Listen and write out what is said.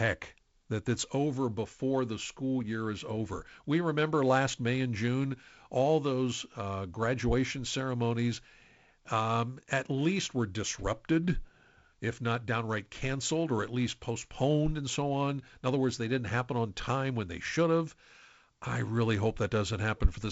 heck that it's over before the school year is over. We remember last May and June, all those uh, graduation ceremonies um, at least were disrupted, if not downright canceled or at least postponed and so on. In other words, they didn't happen on time when they should have. I really hope that doesn't happen for this